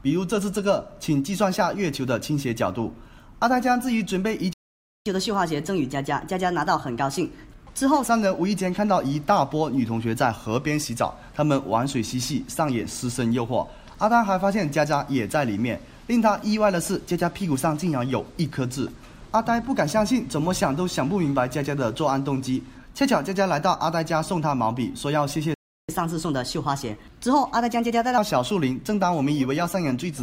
比如这次这个，请计算下月球的倾斜角度。阿呆将自己准备已久的绣花鞋赠予佳佳，佳佳拿到很高兴。之后，三人无意间看到一大波女同学在河边洗澡，他们玩水嬉戏，上演师生诱惑。阿呆还发现佳佳也在里面，令他意外的是，佳佳屁股上竟然有一颗痣。阿呆不敢相信，怎么想都想不明白佳佳的作案动机。恰巧佳佳来到阿呆家送他毛笔，说要谢谢上次送的绣花鞋。之后，阿呆将佳佳带到小树林。正当我们以为要上演最值